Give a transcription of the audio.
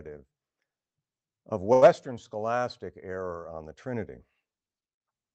of Western scholastic error on the Trinity.